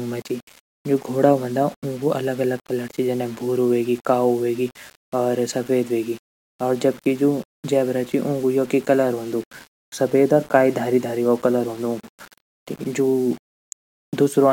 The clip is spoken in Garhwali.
पड़दू फिर तब वे आटन वेगु बेस तैयार कन पड़दू फिर वेगा बाद वैमा टमाटर सॉस फैलोंण पड़दू फिर वेगा ऐंच बठीन चीज और अपरि मन पसंदीदा टॉपिंग डाल सकदा जने की प्याज़ वेगी शिमला मिर्च वेगी वेगा बाद पिज़्ज़ा त ओवन म डाली के कुछ देर पकोंण ची फिर वेगा बाद